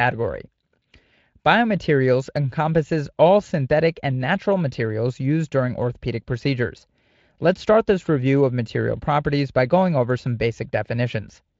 category. Biomaterials encompasses all synthetic and natural materials used during orthopedic procedures. Let's start this review of material properties by going over some basic definitions.